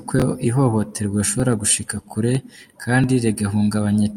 ko ihohoterwa rishobora gushika kure kandi rigahungabanya